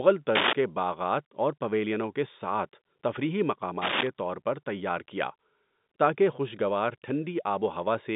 مغل طرز کے باغات اور پویلینوں کے ساتھ تفریحی مقامات کے طور پر تیار کیا تاکہ خوشگوار ٹھنڈی آب و ہوا سے